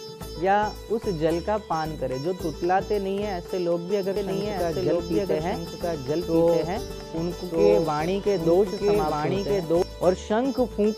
या उस जल का पान करें जो तुतलाते नहीं है ऐसे लोग भी अगर शंख का जल पीते हैं तो उनके वाणी के दोष समाप्त होते हैं और शंख फूंकने